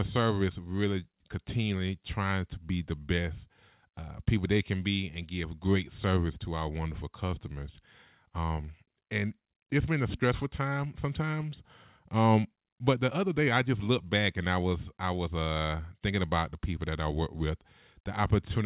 service really continually trying to be the best uh, people they can be and give great service to our wonderful customers. Um, and it's been a stressful time sometimes. Um, but the other day, I just looked back and I was I was uh, thinking about the people that I work with the opportunity